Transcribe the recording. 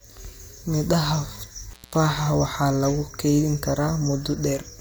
Midhaha tufaaxa waxaa lagu kaydin karaa muddo dheer.